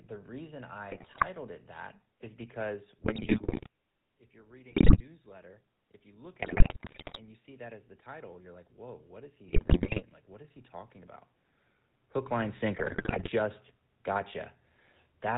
the reason I titled it that is because when you, if you're reading the newsletter, if you look at it, and you see that as the title, you're like, whoa, what does he even mean? Like, what is he talking about? Hook, line, sinker. I just gotcha. That's